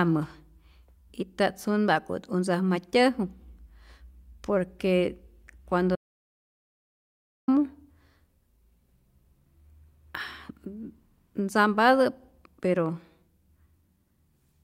y ta't sunpa ja'ku't untzajmatyäju, por que cuandotä ntzamu aj ntzampatä pero